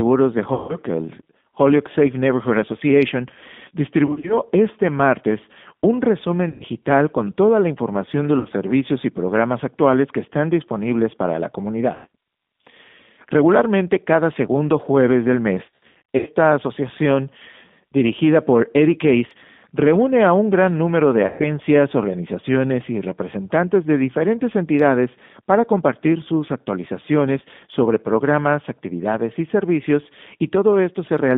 Seguros de Holyoke, el Holyoke Safe Neighborhood Association, distribuyó este martes un resumen digital con toda la información de los servicios y programas actuales que están disponibles para la comunidad. Regularmente cada segundo jueves del mes, esta asociación, dirigida por Eddie Case, reúne a un gran número de agencias, organizaciones y representantes de diferentes entidades para compartir sus actualizaciones sobre programas, actividades y servicios y todo esto se